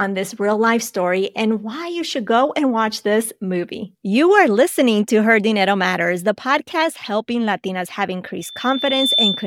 on this real life story and why you should go and watch this movie. You are listening to Her Dinero Matters, the podcast helping Latinas have increased confidence and